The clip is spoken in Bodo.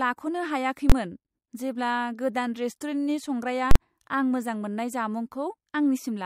लाख'नो हायाखैमोन, जेब्ला गोदान रेस्टुरेन्टनि संग्राया आं मोजां मोननाय जामुंखौ आंनिसिम